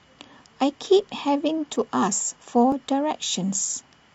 I keep having to ask for directions